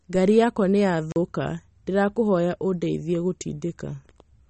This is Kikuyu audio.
Gari yakwa nĩ ya thũũka, ndĩrakũhoya ũndeithie gũtindĩka.